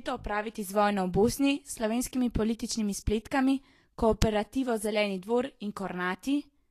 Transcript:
opraviti z vojno v Bosni, slovenskimi političnimi spletkami, kooperativo Zeleni Dvor in Kornati?